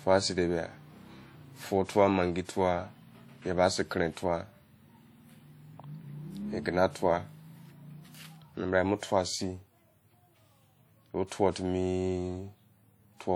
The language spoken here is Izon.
sa de-beh fou tha megai fua igene fua, fuo timi, fuo